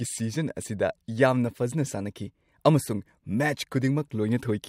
season ꯑꯁꯤꯗ ꯌꯥꯝꯅ ꯐꯖꯅ ꯁꯥꯟꯅꯈꯤ ꯑꯃꯁꯨꯡ ꯃꯦꯆ ꯈꯨꯗꯤꯡꯃꯛ ꯂꯣꯏꯅ ꯊꯣꯏꯈꯤ